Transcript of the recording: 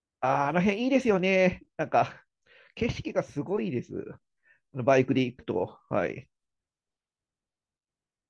あー、あの辺いいですよね。なんか、景色がすごいです。のバイクで行くと、はい。